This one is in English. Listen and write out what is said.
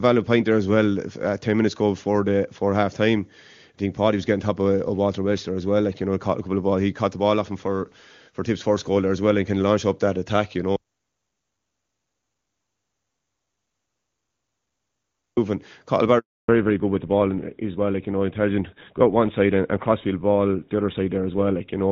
valid point there as well. Uh, Ten minutes ago before the for half time, I think Paddy was getting top of, of Walter Walsh there as well. Like you know, caught a couple of ball, he caught the ball off him for for Tip's first goal there as well and can launch up that attack, you know. move. And Cathal Barrett very, very good with the ball and as well, like, you know, intelligent, Got one side and, and crossfield ball the other side there as well, like, you know.